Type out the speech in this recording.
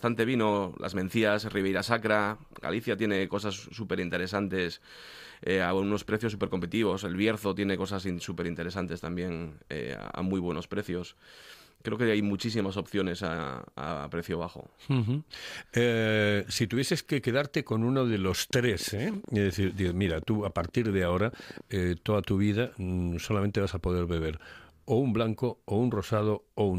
bastante vino, las Mencías, Ribeira Sacra, Galicia tiene cosas súper interesantes eh, a unos precios súper competitivos, el Bierzo tiene cosas súper interesantes también eh, a, muy buenos precios. Creo que hay muchísimas opciones a, precio bajo. Eh, si tuvieses que quedarte con uno de los tres, es decir, mira, tú a partir de ahora, toda tu vida mm, solamente vas a poder beber o un blanco, o un rosado, o un